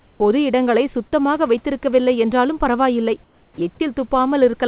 பொது இடங்களை சுத்தமாக வைத்திருக்கவில்லை என்றாலும் பரவாயில்லை, எச்சில் துப்பாமல் இருக்கலாம்.